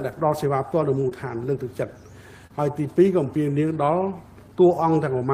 ដែលផ្ដល់សេវាផ្ទាល់នៅមូលដ្ឋានលើកទឹកចិត្តហើយទី2ក៏អំពាវនាវដល់តួអង្គទាំងប្រម